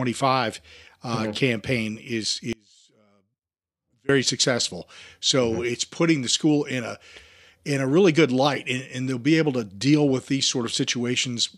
25 uh, mm-hmm. campaign is very successful. So mm-hmm. it's putting the school in a in a really good light, and, and they'll be able to deal with these sort of situations